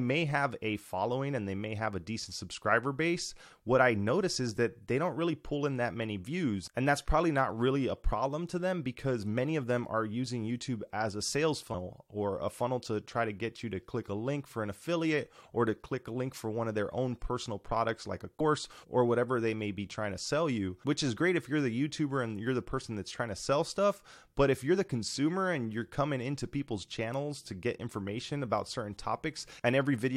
may have a following and they may have a decent subscriber base, what I notice is that they don't really pull in that many views. And that's probably not really a problem to them because many of them are using YouTube as a sales funnel or a funnel to try to get you to click a link for an affiliate or to click a link for one of their own personal products like a course or whatever they may be trying to sell you, which is great if you're the YouTuber and you're the person that's trying to sell stuff. But if you're the consumer, consumer and you're coming into people's channels to get information about certain topics, and every video